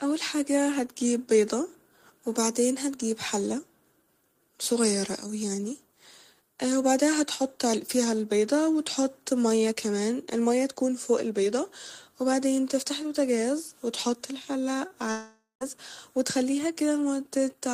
اول حاجة هتجيب بيضة ، وبعدين هتجيب حلة صغيرة اوي يعني، وبعدها هتحط فيها البيضة وتحط مية كمان ، المية تكون فوق البيضة وبعدين تفتح البوتجاز وتحط الحلة ع وتخليها كده لمدة